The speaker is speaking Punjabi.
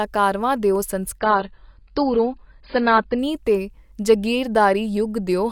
ਕਲਾਕਰਵਾਂ ਦਿਓ ਸੰਸਕਾਰ ਧੁਰੋਂ ਸਨਾਤਨੀ ਤੇ ਜਗੀਰਦਾਰੀ ਯੁਗ ਦਿਓ